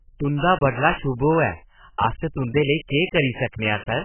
तुंʼदा बडला शुभ होऐ। अस तुंʼदे लेई केह् करी सकने आं, सर?